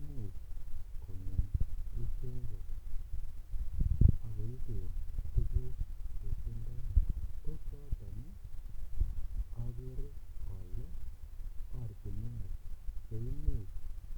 emet kongem icheket ak koiben tukuk chetindo ko choton akere olee ortinwek cheimuch